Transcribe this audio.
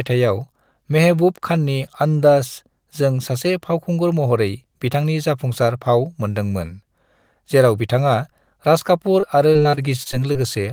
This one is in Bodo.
मायथायाव महबूब खाननि 'अंदाज़' जों सासे फावखुंगुर महरै बिथांनि जाफुंसार फाव मोन्दोंमोन, जेराव बिथाङा राज कापुर आरो नारगिसजों लोगोसे